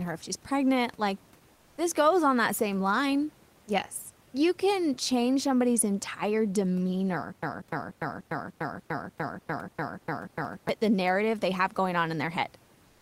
her if she's pregnant. Like this goes on that same line. Yes. You can change somebody's entire demeanor fit the narrative they have going on in their head.